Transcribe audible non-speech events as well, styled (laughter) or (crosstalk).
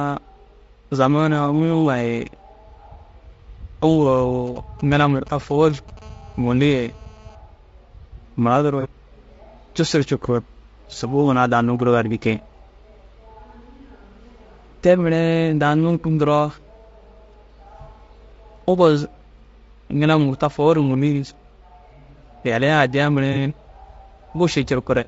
zaman a unnu ŋa ye uŋgo ŋila murta fôu ru ŋûlli ye mura duro cussu ru cukuu subuu hunaa daa nûŋgurugaar jikii. «Te miree daa nûŋgurug» ndîroo uŋgo (hesitation) ŋila murta fôu ru ŋûlli yaliya addiya miree bur ši curukure,